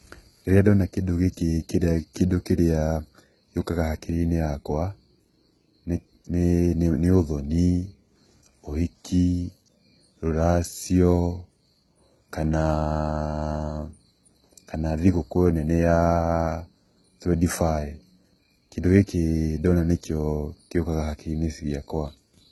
Rĩrĩa ndona kĩndũ gĩkĩ kĩndũ kĩrĩa gĩũkaga hakirinĩ yakwa nĩ ũthoni, ũhiki, rũracio, kana thigũkũ nene ya twendi baĩ kĩndũ gĩkĩ ndona nĩkĩo gĩũkaga hakirinĩ ciakwa.